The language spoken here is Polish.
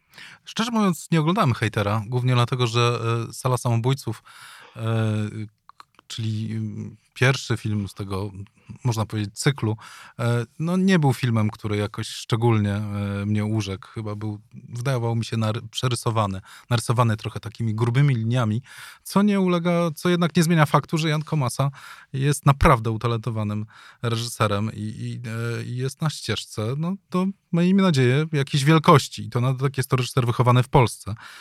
Szczerze mówiąc, nie oglądamy hejtera, głównie dlatego, że sala samobójców, czyli pierwszy film z tego, można powiedzieć, cyklu, e, no nie był filmem, który jakoś szczególnie e, mnie urzekł. Chyba był, wydawał mi się nar- przerysowany, narysowany trochę takimi grubymi liniami, co nie ulega, co jednak nie zmienia faktu, że Jan Komasa jest naprawdę utalentowanym reżyserem i, i, e, i jest na ścieżce no, do no miejmy nadzieję, jakiejś wielkości. I to na takie storyster wychowane w Polsce,